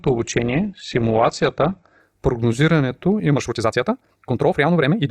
обучение, симулацията, прогнозирането и маршрутизацията, контрол в реално време и